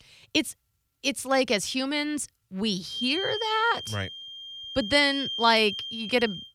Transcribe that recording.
It's it's like as humans, we hear that. Right. But then like you get a